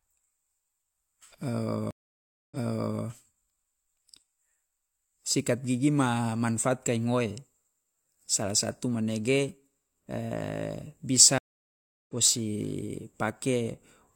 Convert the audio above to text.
sikat gigi ma manfaat kai ngoe salah satu manege bisa wo si pake